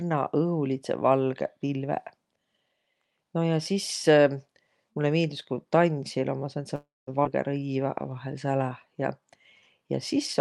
õhulidsõq, valgõq pilveq. No ja sis mullõ miildüs, ku tandsji ommaq sääntseq valgõq rõivaq vahel säläh ja. Ja sis